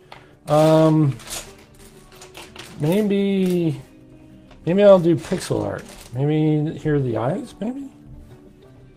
Um, maybe, maybe I'll do pixel art. Maybe here are the eyes, maybe?